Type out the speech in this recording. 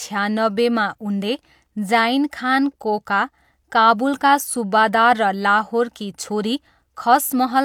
छयानब्बेमा उनले जाइन खान कोका, काबुलका सुब्बादार र लाहोरकी छोरी खसमहल